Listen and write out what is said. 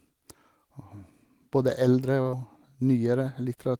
Både eldre og nyere litteratur.